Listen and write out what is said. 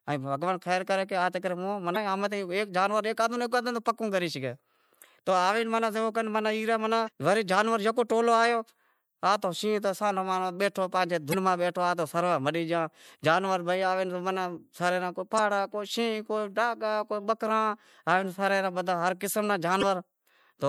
بھگوان خیر کرے ماناں ایک آدہوں تو ام پگو گریش رو۔ تو آوے جیوو کر مناں جانور یکو ٹولو آیو شینہں تو آپری دھن ماہ بیٹھو تو بھلیں سروا مٹے زائیں۔ جانور تو آوے سرےیں، کو پھاڑا کو شیں، کو بکراں سریں رہا ہر قسم را جانور